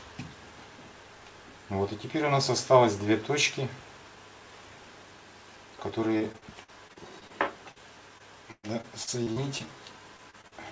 теперь у нас осталось две точки, которые надо соединить